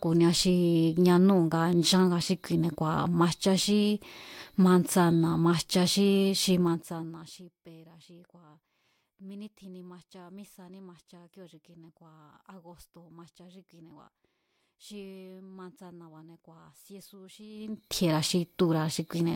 ku̱nia xi ñanúu̱ nga nchán nga xí kuine̱ ngua̱ majcha xí manzana̱ majcha xí manzana̱ xi pera̱ xi kua̱ mi nítjinni mancha mí saní majcha kíóo̱ xi kine̱ kua̱ agosto̱ majcha xí kuine̱ kua̱ xi manzana̱ba̱ siesu xí ntji̱e̱ra̱ xi tura̱ xi kuine̱.